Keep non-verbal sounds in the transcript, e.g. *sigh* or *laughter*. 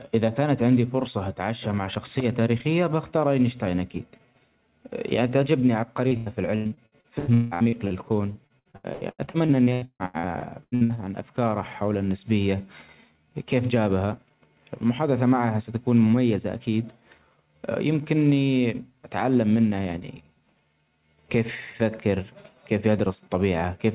لو كنت مجبور أعيش في جزيرة بالصراء باخذ معي جهاز تقنية مياة عشان أشرب. *hesitation* سكين متعدد الأستخدامات حج الأغراض اليومية ، وأكل مجفف وعلب يكفيني ،وكتاب يعلم طرق القاء ، وجهاز تواصل أطلب